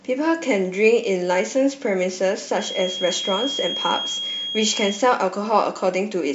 people can drink in licensed premises such as restaurants and pubs which can sell alcohol according to its